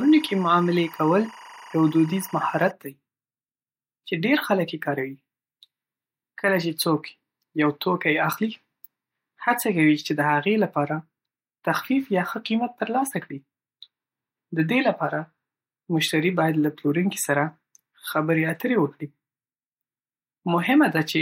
کې معاملې کول یو دودیز مهارت دی چې ډېر خلک یې کاروي. کله چې څوک یوه توکي اخلي، هڅه کوي چې د هغې لپاره تخفیف یا ښه قیمت ترلاسه کړي. د دې لپاره، مشتری باید له پلورونکي سره خبرې اترې وکړي. مهمه ده چې